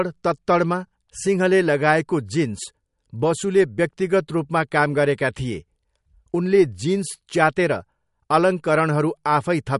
तत्तडमा सिंहले लगाएको जिन्स बसुले व्यक्तिगत रूपमा काम गरेका थिए, उनले जिन्स च्यातेर अलङ्करणहरू आफै